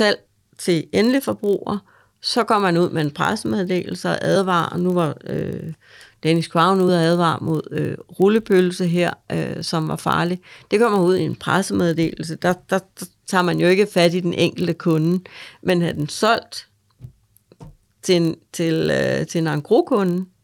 salg til endelig forbruger, så går man ud med en pressemeddelelse og advarer. Nu var øh, Dennis Kvagen ude og advare mod øh, rullepølse her, øh, som var farlig. Det kommer ud i en pressemeddelelse. Der, der, der tager man jo ikke fat i den enkelte kunde, men er den solgt, til en, til, øh, til en engroskunde,